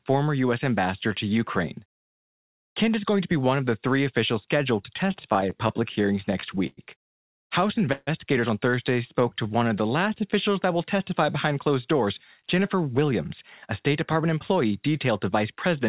former U.S. ambassador to Ukraine. Kent is going to be one of the three officials scheduled to testify at public hearings next week. House investigators on Thursday spoke to one of the last officials that will testify behind closed doors, Jennifer Williams, a State Department employee detailed to Vice President